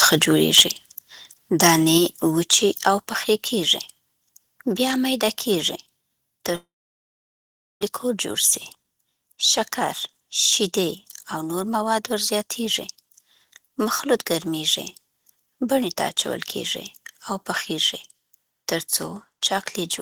څخه جوړېږي. دانې وچې او پخې کېږي، بیا میده کېږي تر لیکور جوړ سي. شکر، شیدې، او نور مواد ورزیاتېږي، مخلوط ګرمیږي، بڼې ته اچول کېږي او پخېږي تر څو چاکلیټ